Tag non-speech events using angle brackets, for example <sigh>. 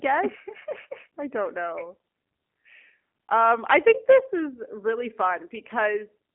guess. <laughs> I don't know. Um, I think this is really fun because